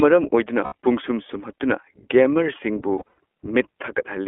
ꯃꯔꯝ ꯑꯣꯏꯗꯨꯅ ꯄꯨꯡꯁꯨꯝ ꯁꯨꯝꯍꯠꯇꯨꯅ ꯒꯦꯃꯔꯁꯤꯡꯕꯨ ꯃꯤꯠ ꯊꯛꯀꯠꯍꯜꯂꯤ꯫